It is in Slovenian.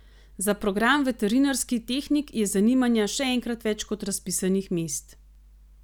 Za program veterinarski tehnik je zanimanja še enkrat več kot razpisanih mest.